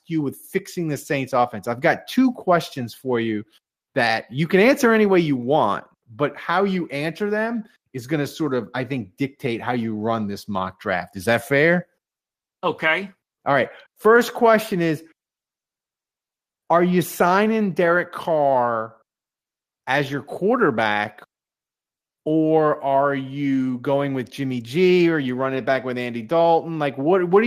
you with fixing the Saints offense, I've got two questions for you that you can answer any way you want, but how you answer them is going to sort of I think dictate how you run this mock draft. Is that fair? Okay. All right. First question is are you signing Derek Carr as your quarterback or are you going with Jimmy G or you running it back with Andy Dalton? Like what what are